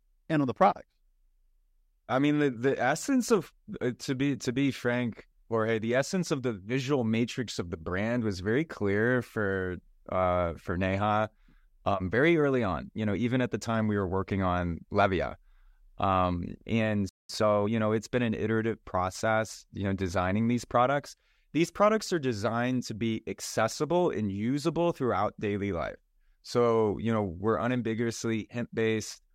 and on the products? I mean, the, the essence of uh, to be to be frank, Jorge, the essence of the visual matrix of the brand was very clear for uh, for Neha um, very early on. You know, even at the time we were working on Levia. Um, and so, you know, it's been an iterative process, you know, designing these products. These products are designed to be accessible and usable throughout daily life. So, you know, we're unambiguously hemp based,